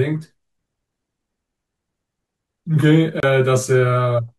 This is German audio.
bedingt, okay, äh, dass er